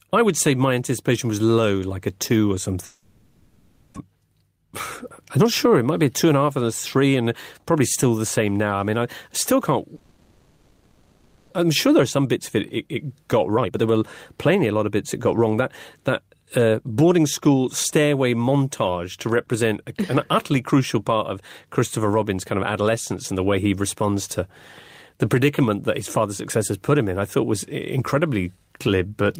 I would say my anticipation was low, like a two or something. I'm not sure. It might be a two and a half and a three, and probably still the same now. I mean, I still can't I'm sure there are some bits of it it, it got right, but there were plainly a lot of bits it got wrong. That that uh, boarding school stairway montage to represent a, an utterly crucial part of Christopher Robin's kind of adolescence and the way he responds to the predicament that his father's success has put him in. I thought was incredibly glib, but